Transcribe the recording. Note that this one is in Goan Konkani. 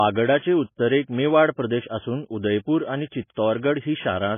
वागडाचे उत्तरेक मेवाड प्रदेश आसून उदयपूर आनी चित्तौरगड हीं शारां